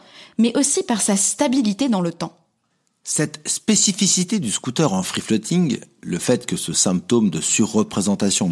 mais aussi par sa stabilité dans le temps. Cette spécificité du scooter en free floating, le fait que ce symptôme de surreprésentation